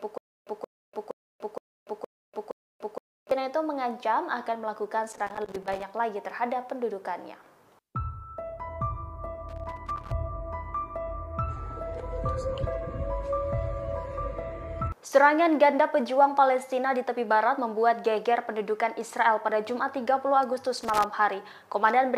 Palestina itu mengancam akan melakukan serangan lebih banyak lagi terhadap pendudukannya. Serangan ganda pejuang Palestina di tepi barat membuat geger pendudukan Israel pada Jumat 30 Agustus malam hari. Komandan